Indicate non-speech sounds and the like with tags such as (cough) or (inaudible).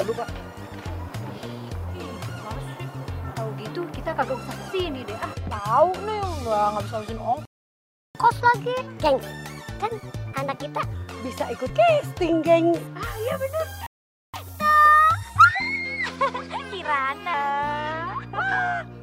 ya. dulu eh. Pak. kita kagak usah kesini deh ah. Tahu nih nggak nggak bisa habisin ongkos lagi. Geng, kan anak kita bisa ikut casting, geng. Ah iya benar, ah. So, (laughs) Kirana. Ah.